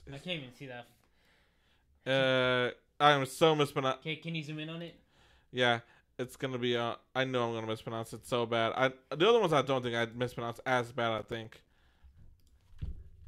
can't even see that. Uh, I am so mispronounced. Okay, can you zoom in on it? Yeah, it's gonna be. Uh, I know I'm gonna mispronounce it so bad. I the other ones I don't think I mispronounced as bad. I think.